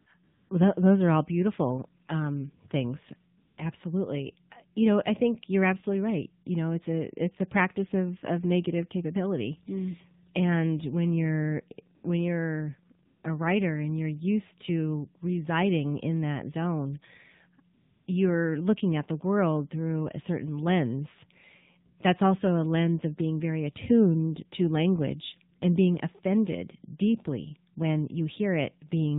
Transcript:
Well, th- those are all beautiful um, things. Absolutely. You know, I think you're absolutely right. You know, it's a it's the practice of of negative capability. Mm. And when you're when you're a writer and you're used to residing in that zone, you're looking at the world through a certain lens. That's also a lens of being very attuned to language and being offended deeply when you hear it being